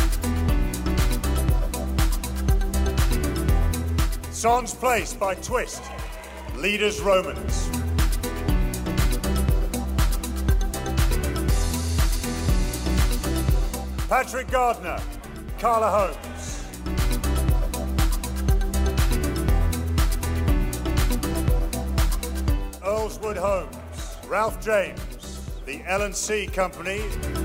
Sans place by Twist, Leaders Romans. Patrick Gardner, Carla Homes. Earlswood Homes, Ralph James, the LNC Company,